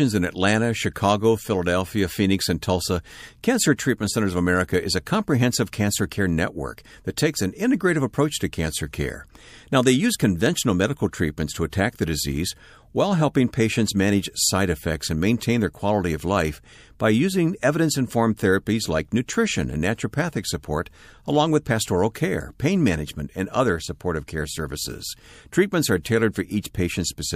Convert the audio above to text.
in Atlanta, Chicago, Philadelphia, Phoenix, and Tulsa, Cancer Treatment Centers of America is a comprehensive cancer care network that takes an integrative approach to cancer care. Now, they use conventional medical treatments to attack the disease while helping patients manage side effects and maintain their quality of life by using evidence informed therapies like nutrition and naturopathic support, along with pastoral care, pain management, and other supportive care services. Treatments are tailored for each patient's specific